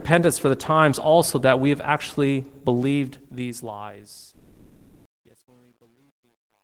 repentance for the times also that we have actually believed these lies. Yes, when we believe these lies.